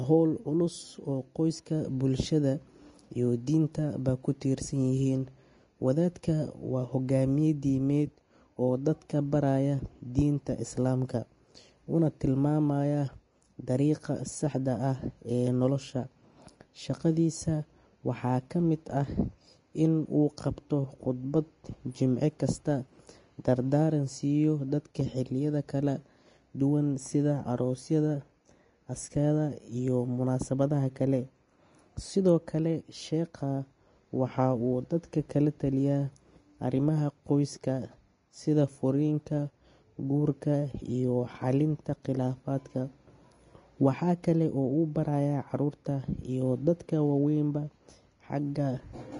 hawl culus oo qoyska, bulshada iyo diinta ba ku tiirsan yihiin. Wadaadka waa hogaamiye diimeed oo dadka baraya diinta Islaamka, una tilmaamaya dariiqa saxda ah ee nolosha. Shaqadiisa waxaa ka mid ah in uu qabto khudbad jimce kasta, dardaaran siiyo dadka xilliyada kala duwan sida aroosyada, aaskyada iyo munaasabadaha kale. Sidoo kale, sheekhu waxa uu dadka kala taliyaa arimaha qoyska, sida furriinka, guurka, iyo xallinta khilaafaadka. Waxa kale oo uu barayaa caruurta iyo dadka waaweyn xagga